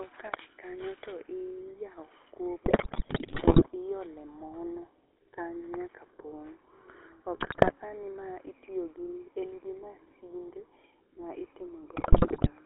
kar kanyo to iyawo kube to iolo mo no kanyo nyaka pong'. Ok kasani ma itiyo gi en gi masinde ma itimogo kamano.